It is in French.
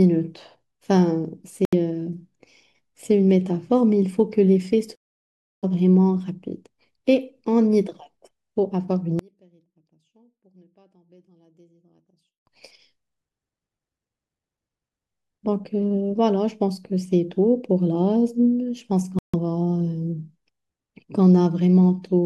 minute. Enfin, c'est euh, c'est une métaphore, mais il faut que l'effet soit vraiment rapide. Et on hydrate. Il faut avoir une hyperhydratation pour ne pas tomber dans la déshydratation. Donc euh, voilà, je pense que c'est tout pour l'asthme. Je pense qu'on va, euh, qu'on a vraiment tout